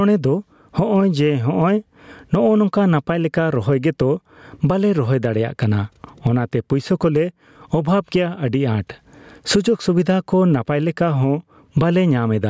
ᱫᱚ ᱦᱚᱸᱜᱼᱚᱭ ᱡᱮ, ᱦᱚᱸᱜᱼᱚᱭ ᱱᱚᱝᱠᱟ ᱱᱟᱯᱭᱞᱮᱠᱟ ᱨᱚᱦᱚᱭ ᱜᱮᱛᱚ ᱵᱟᱞᱮ ᱨᱚᱦᱚᱭ ᱫᱟᱲᱮᱭᱟᱜ ᱠᱟᱱᱟ᱾ ᱚᱱᱟᱛᱮ ᱯᱚᱭᱥᱟ ᱠᱚ ᱞᱮ ᱚᱵᱷᱟᱵ ᱜᱮᱭᱟ ᱟᱹᱰᱤ ᱟᱸᱴ᱾ ᱥᱩᱡᱳᱜᱽ ᱥᱩᱵᱤᱫᱷ ᱠᱚ ᱱᱟᱯᱟᱭᱞᱮᱠᱟ ᱦᱚᱸ ᱵᱟᱞᱮ ᱧᱟᱢᱮᱫᱟ